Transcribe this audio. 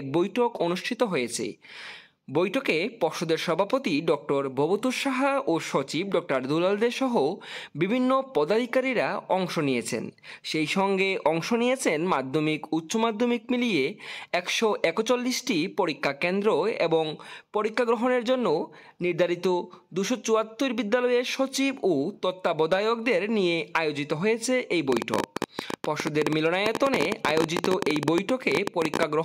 এক বৈঠক অনুষ্ঠিত হয়েছে বৈঠকে পর্ষদের সভাপতি ডক্টর ভবতুর সাহা ও সচিব ডক্টর দুলাল দে সহ বিভিন্ন পদাধিকারীরা অংশ নিয়েছেন সেই সঙ্গে অংশ নিয়েছেন মাধ্যমিক উচ্চ মাধ্যমিক মিলিয়ে একশো একচল্লিশটি পরীক্ষা কেন্দ্র এবং পরীক্ষা গ্রহণের জন্য নির্ধারিত দুশো চুয়াত্তর বিদ্যালয়ের সচিব ও তত্ত্বাবধায়কদের নিয়ে আয়োজিত হয়েছে এই বৈঠক পর্ষদের মিলনায়তনে আয়োজিত এই বৈঠকে পরীক্ষা